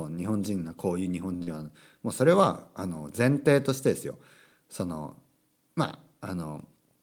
を日本人なこういう日本人はもうそれはあの前提としてですよそのまああの